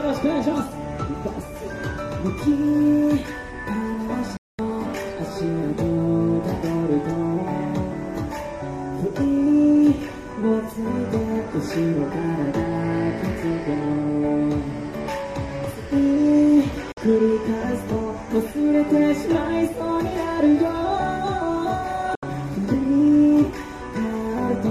ろしくお願いします向きの足音たどると不意をつけて後ろから抱きつけ繰り返すと忘れてしまい